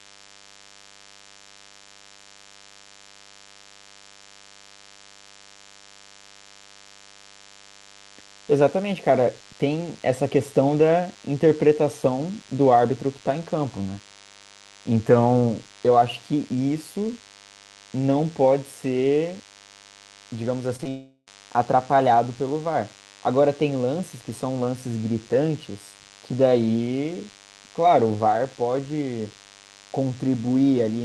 Exatamente, cara. Tem essa questão da interpretação do árbitro que tá em campo, né? Então, eu acho que isso não pode ser. digamos assim, atrapalhado pelo VAR. Agora tem lances que são lances gritantes, que daí, claro, o VAR pode contribuir ali,